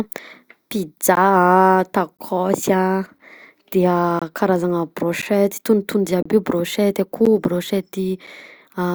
pizza a, tacos, dia karazana brochetty tonotono jiaby io brochetty akoho, brochetty